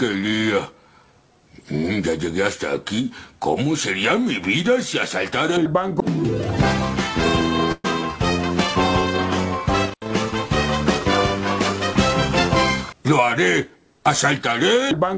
quería. Mm, ya llegué hasta aquí. ¿Cómo sería mi vida si asaltara el banco? Lo haré. Asaltaré el banco.